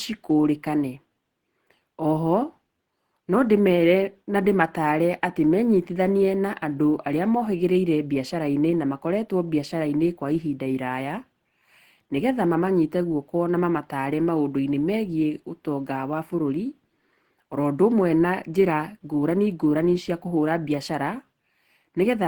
cikũrĩkane. Oho, nondĩmere na ndĩmatare atĩ menyitithanie na andũ arĩa mohĩgĩrĩire mbiacara-inĩ na makoretwo mbiacara-inĩ kwa ihinda iraya, nĩgetha mamanyite guoko na mamatare maũndũ-inĩ megiĩ ũtonga wa bũrũri, oũndũ ũmwe na njĩra ngũrani ngũrani cia kũhũra mbiacara, nĩgetha